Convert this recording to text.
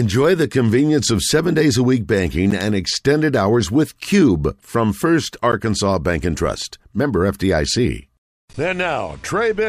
Enjoy the convenience of seven days a week banking and extended hours with Cube from First Arkansas Bank and Trust, member FDIC. And now, Trey Biddy